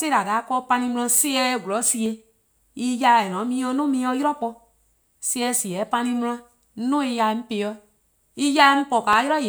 'tela: 'da 'weh 'de pani 'di sobu+ 'ye 'da 'zorn :sie:, :en 'yor-eh :en ne-a 'on 'ye-ih 'duo: 'on 'ye-ih 'de 'yli po, sobu+ :sie: 'de pani 'di 'weh, 'on 'duo: en 'jeh 'yor-eh' 'on po-ih 'de 'weh, en 'yor-eh 'on po-a 'de 'yli